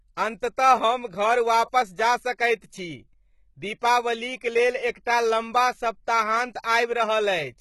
अन्ततः हम घर वापस जा सकैत छी। दीपावलीक लेल एकटा लम्बा सप्ताहान्त आबि रहल अछि।